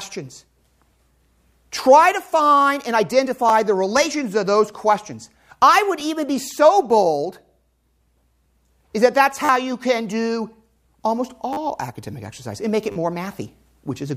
questions. Try to find and identify the relations of those questions. I would even be so bold is that that's how you can do almost all academic exercise and make it more mathy, which is a